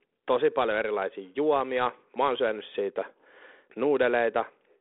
tosi paljon erilaisia juomia. Mä oon syönyt siitä nuudeleita,